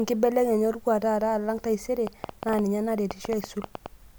enkibelekenyata olkuak taata alang' taisere naa ninye naretisho aisul.